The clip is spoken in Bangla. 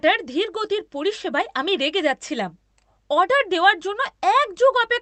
ধীরগতির পরিষেবায় আমি রেগে যাচ্ছিলাম। অর্ডার দেওয়ার জন্য এক যুগ অপেক্ষা